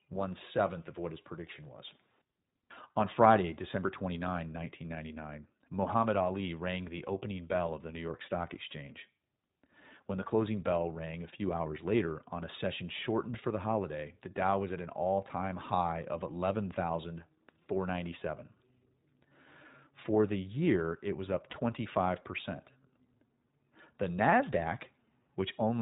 one seventh of what his prediction was. On Friday, December 29, 1999, Muhammad Ali rang the opening bell of the New York Stock Exchange. When the closing bell rang a few hours later on a session shortened for the holiday, the Dow was at an all time high of 11,497. For the year, it was up 25%. The NASDAQ, which only